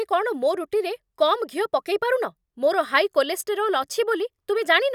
କ'ଣ ମୋ' ରୁଟିରେ କମ୍ ଘିଅ ପକେଇ ପାରୁନ? ମୋର ହାଇ କୋଲେଷ୍ଟେରୋଲ୍ ଅଛି ବୋଲି ତୁମେ ଜାଣିନ